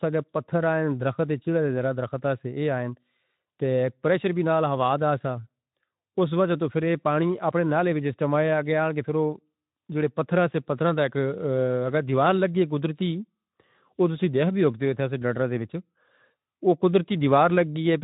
پتھر آئے درخت دے چڑھ دے درخت آئے پریشر بھی نال ہوا دا سا اس وجہ تو پھر پانی اپنے نالے وچ اس تاں مایا گیا۔ انکہ پتھر سے پتھران تک دیوار لگی ہے قدرتی اوہ تسی دیکھ بھی اکتے تھے اس درخت دے وچ اوہ قدرتی دیوار لگی ہے۔